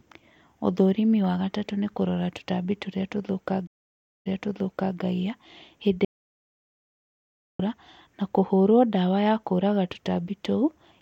ũthũrĩmĩ wa gatatũ nĩ kũrora tũtambĩ tũrĩa tũthũkangagĩa hĩndĩ gũkũra na kũhũrũo dawa ya kũũraga tũtambĩ tũũ